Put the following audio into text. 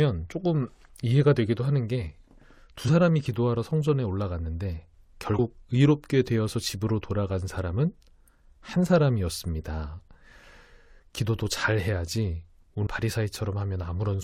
보면 조금 이해가 되기도 하는 게 두 사람이 기도하러 성전에 올라갔는데 결국 의롭게 되어서 집으로 돌아간 사람은 한 사람이었습니다. 기도도 잘 해야지 오늘 바리사이처럼 하면 아무런